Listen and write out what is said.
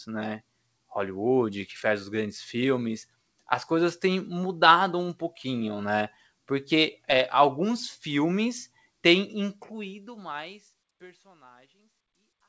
né, Hollywood, que faz os grandes filmes, as coisas têm mudado um pouquinho, né? Porque é, alguns filmes têm incluído mais personagens e